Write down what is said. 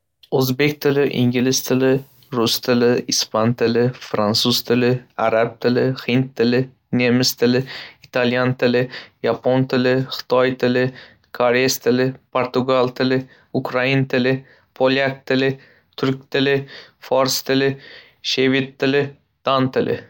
O'zbek tili, ingliz tili, rus tili, ispan tili, fransuz tili, arab tili, hind tili, nemis tili, italyan tili, yapon tili, xitoy tili, koreys tili, portugal tili, ukrain tili, polyak tili, turk tili, fors tili, shved tili, dan tili.